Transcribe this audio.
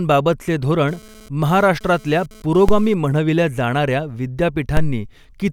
जागांबाबतचे धोरण महाराष्ट्रातल्या पुरोगामी म्हणविल्या जाणाऱ्या विद्यापीठांनी